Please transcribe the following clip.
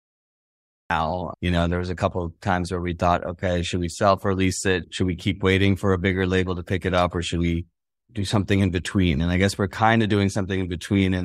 much now. You know, there was a couple of times where we thought, okay, should we self release it? Should we keep waiting for a bigger label to pick it up or should we do something in between? And I guess we're kind of doing something in between in